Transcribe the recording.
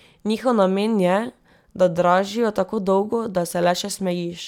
Njihov namen je, da dražijo, tako dolgo, da se le še smejiš.